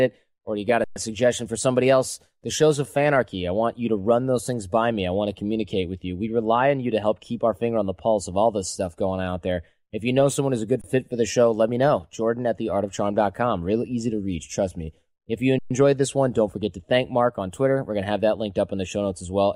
it, or you got a suggestion for somebody else, the show's a fanarchy. I want you to run those things by me. I want to communicate with you. We rely on you to help keep our finger on the pulse of all this stuff going out there. If you know someone who's a good fit for the show, let me know. Jordan at theartofcharm.com. Really easy to reach, trust me. If you enjoyed this one, don't forget to thank Mark on Twitter. We're going to have that linked up in the show notes as well.